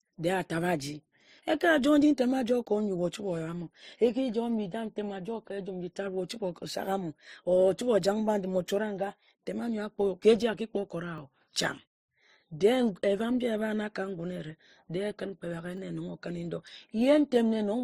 de-e atabe aji. Eka joi nji ntem a-joi ka onyue, o-chibe oyoha. Eki-joi mbi-tat, o-chibe chak mba-njim o-sakgha a-ming, o-chibe ocho-ra nga, nne a-yor akpo yok, eji oki kpo kori-ye-o, chang. De-e ebam-nji-eba-na ka ngun, ekǝn kpe enne ne nong o-kǝnne biji ebha, kǝn ntem ne nong